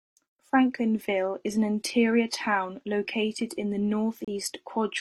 Franklinville is an interior town, located in the northeast quadrant